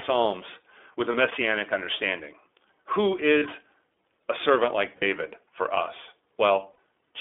psalms with a messianic understanding. Who is a servant like David for us? Well,